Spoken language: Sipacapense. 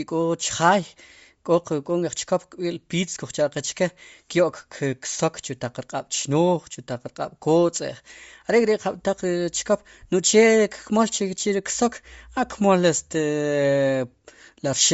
ri ik'o chjaay k'o nkej chkop kb'i'pitz kuj cha' qe chke kyo'k ksok chu taq rq'ab' chnooj chutaq rq'ab' kotz'a' are'k'ri' jab'taq chkop no'j che ri kmol chu rik sok a kmol ri